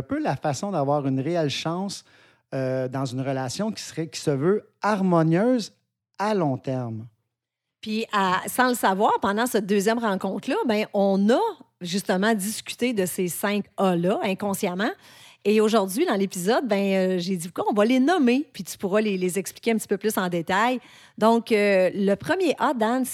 peu la façon d'avoir une réelle chance euh, dans une relation qui, serait, qui se veut harmonieuse à long terme. Puis, sans le savoir, pendant cette deuxième rencontre-là, ben, on a justement discuté de ces 5 A-là inconsciemment. Et aujourd'hui, dans l'épisode, ben, euh, j'ai dit, on va les nommer, puis tu pourras les, les expliquer un petit peu plus en détail. Donc, euh, le premier A, Dan, c'est